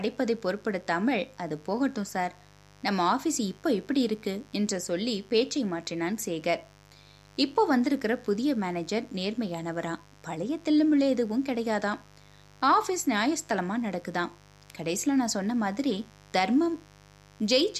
அடைப்பதை பொருட்படுத்தாமல் அது போகட்டும் சார் நம்ம ஆபீஸ் இப்போ எப்படி இருக்கு என்று சொல்லி பேச்சை மாற்றினான் சேகர் இப்போ வந்திருக்கிற புதிய மேனேஜர் நேர்மையானவராம் பழைய தில்லுமுள்ள எதுவும் கிடையாதாம் ஆபீஸ் நியாயஸ்தலமா நடக்குதாம் கடைசியில நான் சொன்ன மாதிரி தர்மம்